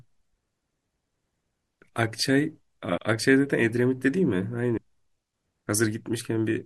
Akçay. A- Akçay zaten Edremit'te değil mi? Aynen. Hazır gitmişken bir